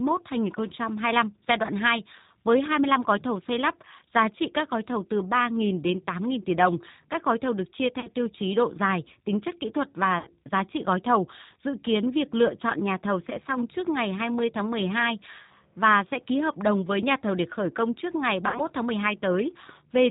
2021-2025 giai đoạn 2 với 25 gói thầu xây lắp, giá trị các gói thầu từ 3.000 đến 8.000 tỷ đồng. Các gói thầu được chia theo tiêu chí độ dài, tính chất kỹ thuật và giá trị gói thầu. Dự kiến việc lựa chọn nhà thầu sẽ xong trước ngày 20 tháng 12 và sẽ ký hợp đồng với nhà thầu để khởi công trước ngày 31 tháng 12 tới về